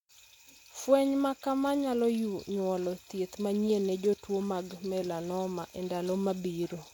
Fweny ma kamaa nyalo nyuolo thieth manyien ne jotuo mag 'melanoma' e ndalo mabiro.